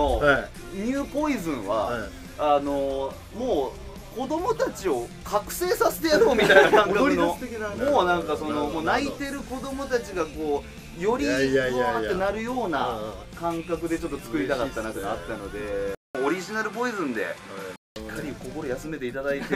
のニューポイズンは、あのもう。子供たちを覚醒させてやろうみたいな感覚のもうなんかそのもう泣いてる子供たちがこうよりわーってなるような感覚でちょっと作りたかったなってあったのでもうオリジナルポイズンでしっかり心休めていただいて